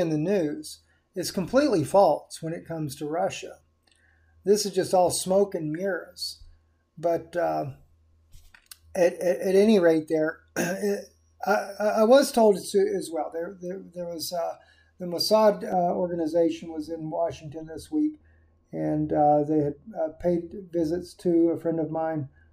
in the news is completely false when it comes to Russia. This is just all smoke and mirrors. But uh, at, at, at, any rate, there, it, I, I, was told as well. There, there, there was uh, the Mossad uh, organization was in Washington this week, and uh, they had uh, paid visits to a friend of mine.